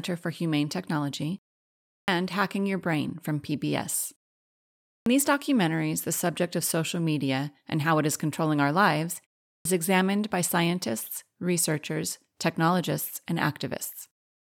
for Humane Technology and Hacking Your Brain from PBS. In these documentaries, the subject of social media and how it is controlling our lives is examined by scientists, researchers, technologists, and activists.